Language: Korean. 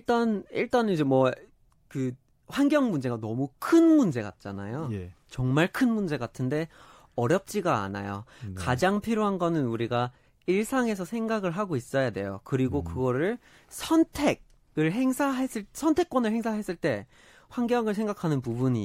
일단 일단 이제 뭐 그 환경 문제가 너무 큰 문제 같잖아요. 예. 정말 큰 문제 같은데 어렵지가 않아요. 네. 가장 필요한 거는 우리가 일상에서 생각을 하고 있어야 돼요. 그리고 음. 그거를 선택을 행사했을 선택권을 행사했을 때 환경을 생각하는 부분이